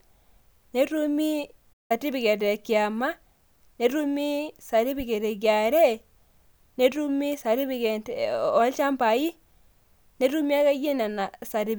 netumi certificate ekiama, netumi certifucate e KRA, netumi certificate oolchambai, netumi akeyie nena